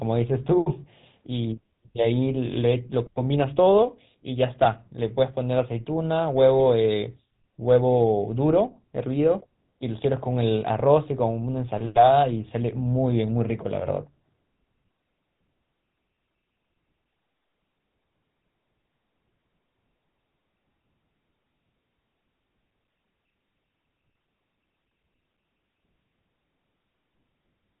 como dices tú, y, y ahí le- lo combinas todo y ya está. Le puedes poner aceituna, huevo, eh, huevo duro, hervido, y lo sirves con el arroz y con una ensalada y sale muy bien, muy rico, la verdad.